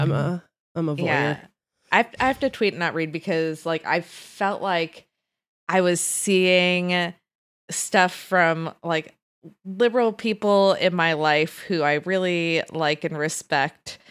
mm-hmm. ai I'm a voyeur. Yeah. I I have to tweet and not read because like I felt like I was seeing stuff from like liberal people in my life who I really like and respect